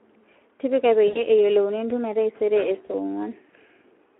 tipika peyie eyiolouni entumo e taisere e onguan